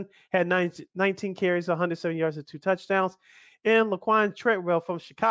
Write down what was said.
had 19 carries, 107 yards, and two touchdowns. And Laquan Treadwell from